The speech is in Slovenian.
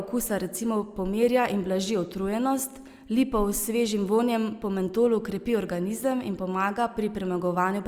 okusa recimo pomirja in blaži utrujenost, lipov s svežim vonjem po mentolu krepi organizem in pomaga pri premagovanju